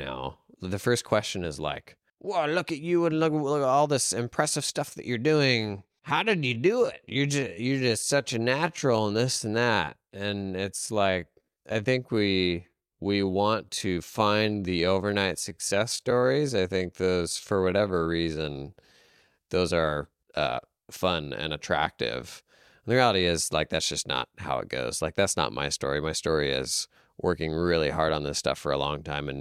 now, the first question is like, "Well, look at you and look, look at all this impressive stuff that you're doing. How did you do it? You're just you're just such a natural and this and that." And it's like I think we we want to find the overnight success stories. I think those for whatever reason, those are uh, fun and attractive. And the reality is like that's just not how it goes. Like that's not my story. My story is working really hard on this stuff for a long time and